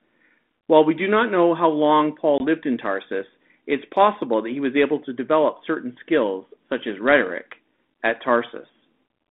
While we do not know how long Paul lived in Tarsus, it's possible that he was able to develop certain skills, such as rhetoric, at Tarsus.